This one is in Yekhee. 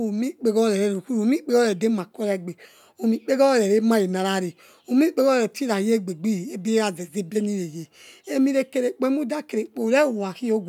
umikpeghoro reroku umikp ghoro redema kiyora egbe umikpegoro rerema narare umikkeghoro refira yiobebi eraze zeba nireye emire kere kpo emí redakere kpo ure uka khiowe